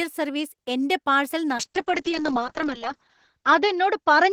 service എന്‍റെ parcel നഷ്ടപ്പെടുത്തിയെന്നു മാത്രമല്ല അത് എന്നോട്